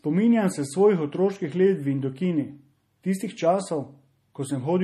Spominjam se svojih otroških let v Indokini, tistih časov, ko sem hodil